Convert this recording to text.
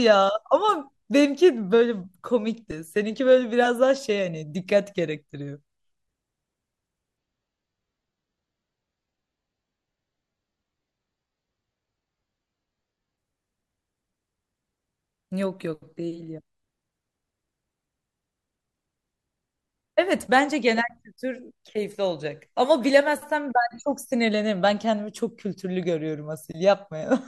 ya ama benimki böyle komikti. Seninki böyle biraz daha şey hani dikkat gerektiriyor. Yok yok değil ya. Evet bence genel kültür keyifli olacak. Ama bilemezsem ben Çok sinirlenirim. Ben kendimi çok kültürlü görüyorum Asil. Yapmayın.